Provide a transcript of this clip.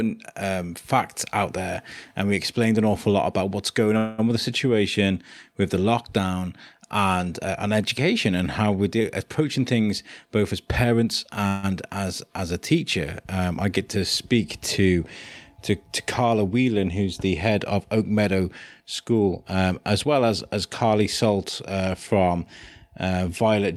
um, facts out there, and we explained an awful lot about what's going on with the situation with the lockdown and uh, and education and how we're de- approaching things both as parents and as as a teacher. Um, I get to speak to to, to Carla Whelan, who's the head of Oak Meadow School, um, as well as, as Carlie Salt uh, from uh, Violet